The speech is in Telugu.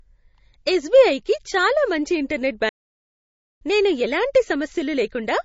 ఎస్బిఐకి చాలా మంచి ఇంటర్నెట్ నేను ఎలాంటి సమస్యలు లేకుండా